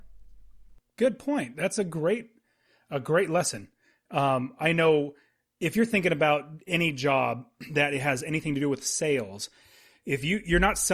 Good point. That's a great, a great lesson. Um, I know if you're thinking about any job that has anything to do with sales, if you you're not